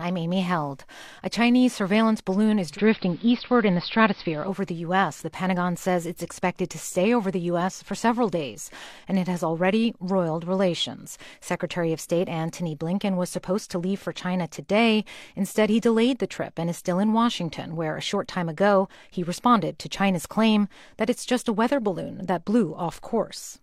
I'm Amy Held. A Chinese surveillance balloon is drifting eastward in the stratosphere over the U.S. The Pentagon says it's expected to stay over the U.S. for several days, and it has already roiled relations. Secretary of State Antony Blinken was supposed to leave for China today. Instead, he delayed the trip and is still in Washington, where a short time ago he responded to China's claim that it's just a weather balloon that blew off course.